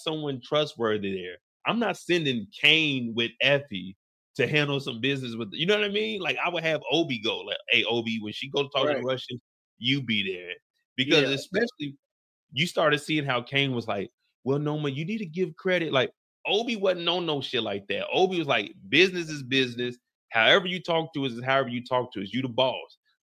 someone trustworthy there. I'm not sending Cane with Effie to handle some business with. You know what I mean? Like I would have Obi go like, "Hey Obi, when she goes talk right. Russians, you be there." Because yeah. especially you started seeing how Cane was like, "Well, Noma, you need to give credit." Like Obi wasn't on no shit like that. Obi was like, "Business is business. However you talk to us is however you talk to us. You the boss."